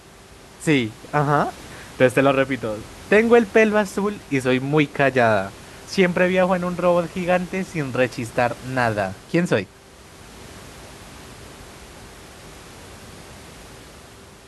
Sí, ajá. Entonces te lo repito. Tengo el pelo azul y soy muy callada. Siempre viajo en un robot gigante sin rechistar nada. ¿Quién soy?